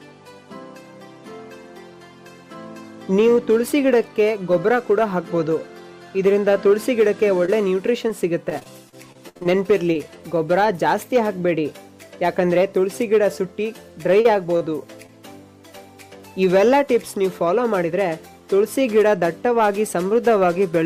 ನೀವು ತುಳಸಿ ಗಿಡಕ್ಕೆ ಗೊಬ್ಬರ ಕೂಡ ಹಾಕ್ಬೋದು ಇದರಿಂದ ತುಳಸಿ ಗಿಡಕ್ಕೆ ಒಳ್ಳೆ ನ್ಯೂಟ್ರಿಷನ್ ಸಿಗುತ್ತೆ ನೆನಪಿರಲಿ ಗೊಬ್ಬರ ಜಾಸ್ತಿ ಹಾಕಬೇಡಿ ಯಾಕಂದರೆ ತುಳಸಿ ಗಿಡ ಸುಟ್ಟಿ ಡ್ರೈ ಆಗ್ಬೋದು ಇವೆಲ್ಲ ಟಿಪ್ಸ್ ನೀವು ಫಾಲೋ ಮಾಡಿದರೆ ತುಳಸಿ ಗಿಡ ದಟ್ಟವಾಗಿ ಸಮೃದ್ಧವಾಗಿ